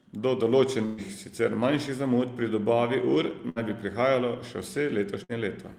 Do določenih, sicer manjših zamud pri dobavi ur naj bi prihajalo še vse letošnje leto.